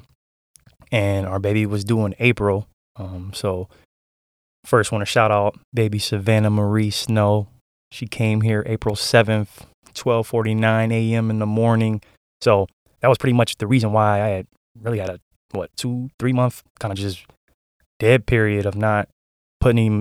and our baby was due in April. Um, so first want to shout out baby Savannah Marie Snow. She came here April seventh, twelve forty nine a.m. in the morning. So that was pretty much the reason why I had really had a what two three month kind of just dead period of not putting